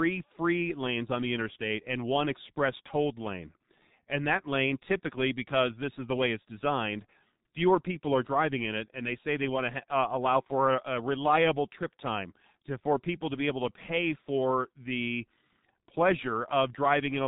free lanes on the interstate and one express tolled lane. And that lane, typically, because this is the way it's designed, fewer people are driving in it, and they say they want to ha- uh, allow for a, a reliable trip time to, for people to be able to pay for the pleasure of driving in a